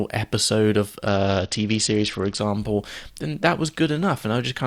episode of a uh, TV series for example, then that was good enough and I would just kind